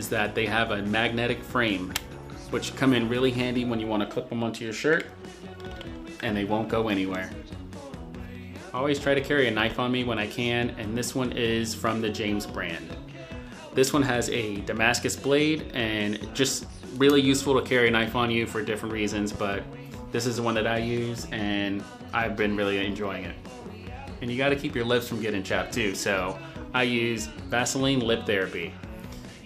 that they have a magnetic frame which come in really handy when you want to clip them onto your shirt and they won't go anywhere. I always try to carry a knife on me when I can and this one is from the James brand. This one has a Damascus blade and just really useful to carry a knife on you for different reasons, but this is the one that I use and I've been really enjoying it. And you gotta keep your lips from getting chapped too, so I use Vaseline Lip Therapy.